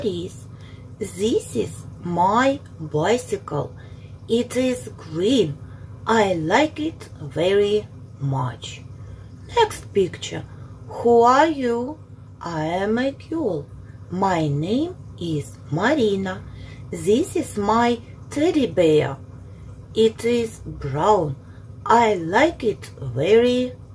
Boris. This is my bicycle. It is green. I like it very much. Next picture. Who are you? I am a girl. My name is Marina. This is my teddy bear. It is brown. I like it very